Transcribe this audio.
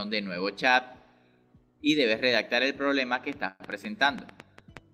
de nuevo chat y debes redactar el problema que estás presentando.